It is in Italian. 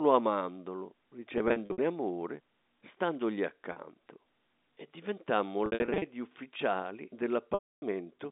amandolo, ricevendone amore, standogli accanto. E diventammo le eredi ufficiali dell'appartamento